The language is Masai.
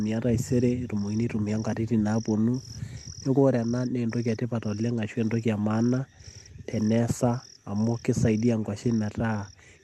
taisere, etumokini aitumia nkatitin naponu. Neeku ore ena na entoki etipat oleng' ashu ebtoki emaana, teneesa amu kisaidia nkwashen metaa